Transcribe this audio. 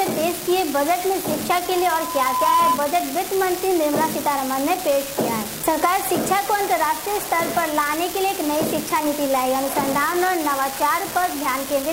ने पेश किए बजट बजट में शिक्षा के लिए और क्या क्या है बजट वित्त मंत्री निर्मला सीतारमन ने पेश किया है सरकार शिक्षा को अंतर्राष्ट्रीय स्तर पर लाने के लिए एक नई शिक्षा नीति लाएगी अनुसंधान और नवाचार पर ध्यान केंद्रित